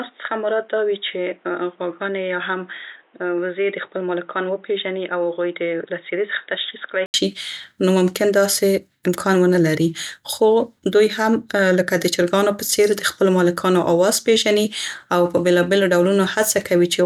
څخه مراد دا وي چې غواګانې یا هم وزې دې خپل مالکان وپیژني او هغوی دې له څيرې څخه تشخیص کړی شي نو ممکن داسې امکان ونه لري. خو دوی هم لکه د چرګانو په څير د خپلو مالکانو اواز پیژني او په بیلابیلو ډولونو هڅه کوي چې